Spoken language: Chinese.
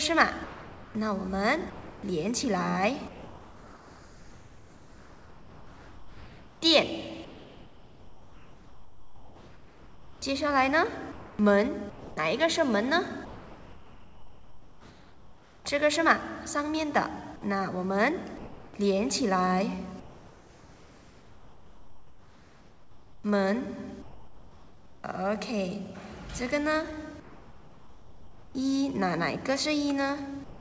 是嘛？那我们连起来。电，接下来呢？门，哪一个是门呢？这个是嘛？上面的，那我们连起来。门，OK，这个呢？一，哪哪一个是一呢？